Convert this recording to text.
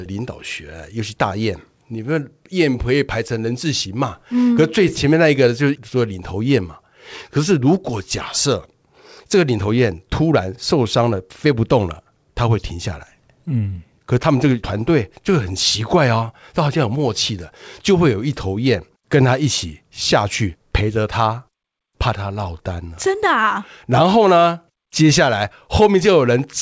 领导学，尤其大雁，你不雁不以排成人字形嘛？嗯。可最前面那一个就是说领头雁嘛。可是，如果假设这个领头雁突然受伤了，飞不动了，它会停下来。嗯，可是他们这个团队就很奇怪哦，都好像有默契的，就会有一头雁跟它一起下去陪着它，怕它落单了。真的啊！然后呢，接下来后面就有人